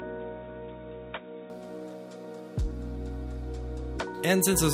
And since this